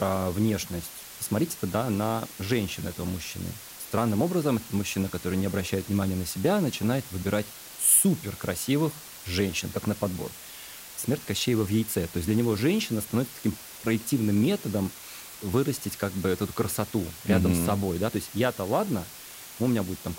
про внешность. Посмотрите тогда на женщин этого мужчины. Странным образом этот мужчина, который не обращает внимания на себя, начинает выбирать супер красивых женщин, как на подбор. Смерть Кощеева в яйце. То есть для него женщина становится таким проективным методом вырастить как бы эту красоту рядом mm-hmm. с собой, да. То есть я-то ладно, у меня будет там